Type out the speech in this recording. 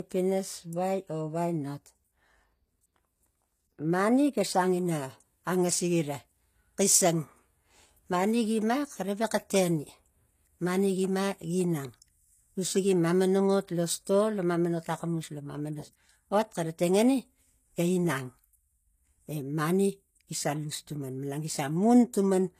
gang ina angasigira xisang mani gima xara vexa tangi mani gi nang usigi mamana ot lo sto lo mamana ngot lo mamana ngot xara tengi ga inang mani gi se ius tuman malan gi se mun tuman